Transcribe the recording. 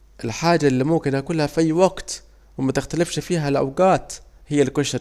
الحاجة الي ممكن اكولها في اي وقت ومتختلفش فيها الاوجات، هي الكشري،